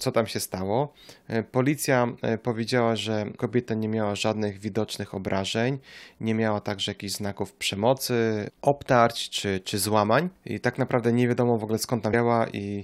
co tam się stało. Policja powiedziała, że kobieta nie miała żadnych widocznych obrażeń, nie miała także jakichś znaków przemocy, obtarć czy, czy złamań. I tak naprawdę nie wiadomo w ogóle skąd tam wzięła i